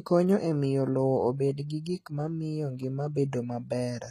konyo e miyo lowo obed gi gik ma miyo ngima bedo maber.